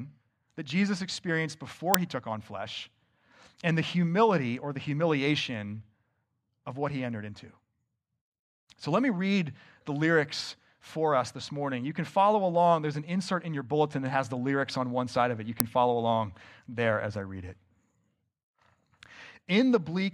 that Jesus experienced before he took on flesh and the humility or the humiliation of what he entered into. So let me read the lyrics for us this morning. You can follow along. There's an insert in your bulletin that has the lyrics on one side of it. You can follow along there as I read it. In the bleak